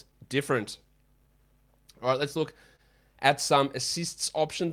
different. All right, let's look at some assists options.